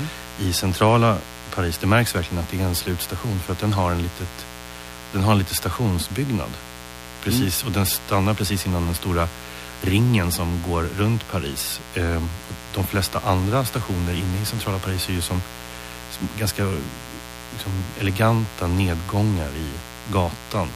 i centrala Paris. Det märks verkligen att det är en slutstation för att den har en, litet, den har en liten stationsbyggnad. Precis, mm. Och den stannar precis innan den stora ringen som går runt Paris. Ehm, och de flesta andra stationer inne i centrala Paris är ju som, som ganska liksom, eleganta nedgångar i gatan